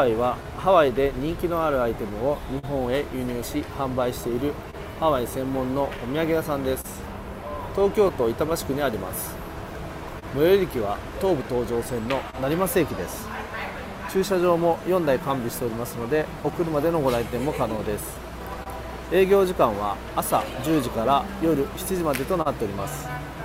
イはハワイで人気のあるアイテムを日本へ輸入し販売しているハワイ専門のお土産屋さんです東京都板橋区にあります最寄り駅は東武東上線の成増駅です駐車場も4台完備しておりますのでお車でのご来店も可能です営業時間は朝10時から夜7時までとなっております